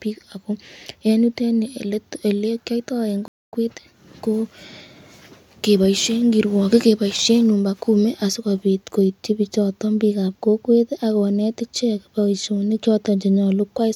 biik ak ko en yutet nii elekiyoito en kokwet ko keboishen kirwokik, keboishen nyumba kumi asikobit koityi bichoton biikab kokwet ak koneet icheek boishonik choton chenyolu koyai